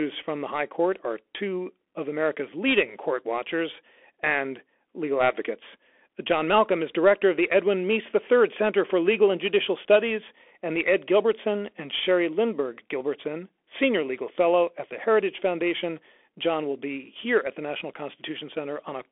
news from the High Court are two of America's leading court watchers and legal advocates. John Malcolm is director of the Edwin Meese III Center for Legal and Judicial Studies and the Ed Gilbertson and Sherry Lindberg Gilbertson Senior Legal Fellow at the Heritage Foundation. John will be here at the National Constitution Center on